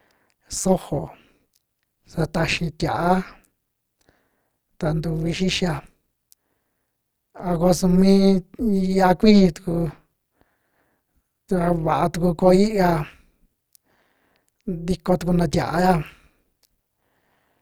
sojo sa taxii tia'a, ta ntuvi xixia a ko su mii yia'a kuiji tuku ta vaa tuku koo i'iya, ntiko tukuna tia'aya